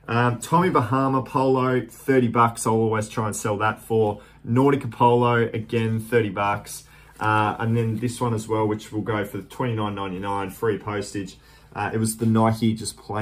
Um, Tommy Bahama Polo, 30 bucks. I'll always try and sell that for. Nautica Polo, again, 30 bucks. Uh, and then this one as well, which will go for 29.99, free postage. Uh, it was the Nike just plain